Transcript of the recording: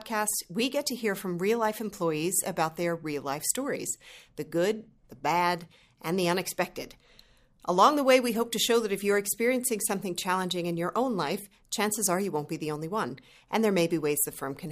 podcast, we get to hear from real life employees about their real life stories the good, the bad, and the unexpected. Along the way, we hope to show that if you're experiencing something challenging in your own life, chances are you won't be the only one, and there may be ways the firm can